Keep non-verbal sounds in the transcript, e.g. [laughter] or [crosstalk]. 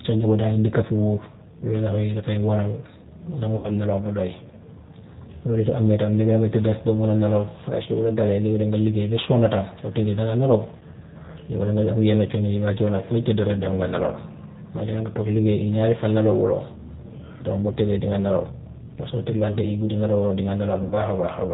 sa njaboot yaa ngi dëkka fu wóor, loolu dafay dafay waral nga mun am nelaw bu doy. Loolu su amee tam li ngay mun ti def ba mun a nelaw, waaye su la dalee léegi danga liggéey ba sonna tam soo tëddee dangaa nelaw [noise] fekk danga yëg yenn coono yi ngay coono fooy tëdd rek dem nga nelaw. walla yaa nga toog liggéey ñaari fan nelawuloo donc boo tëddee dinga nelaw ba soo teglantee ay guddi nelawuloo dinga nelaw bu baax a baax a